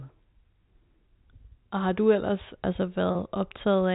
Og har du ellers altså været optaget